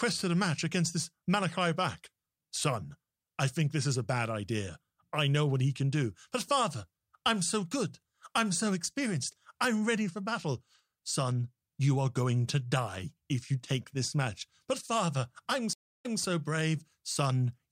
requested a match against this Malakai back. Son, I think this is a bad idea. I know what he can do. But father, I'm so good. I'm so experienced. I'm ready for battle. Son, you are going to die if you take this match. But father, I'm so brave. Son,